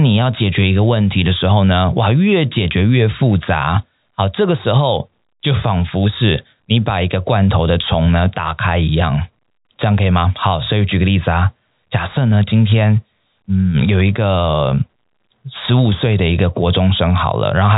你要解决一个问题的时候呢，哇，越解决越复杂。好，这个时候就仿佛是你把一个罐头的虫呢打开一样，这样可以吗？好，所以举个例子啊，假设呢，今天嗯，有一个十五岁的一个国中生好了，然后他